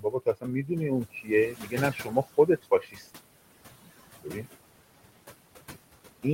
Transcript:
بابا تو اصلا میدونی اون کیه میگه نه شما خودت فاشیستی ببین این